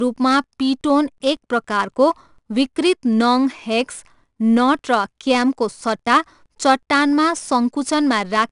रूपमा, पिटोन एक प्रकारको विकृत नङ हेक्स, नट र क्यामको सट्टा चट्टानमा सङ्कुचनमा